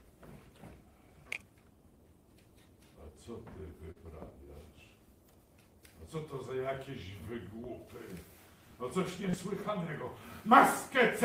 A co ty wyprawiasz? A co to za jakieś wygłupy? No coś niesłychanego. Maskę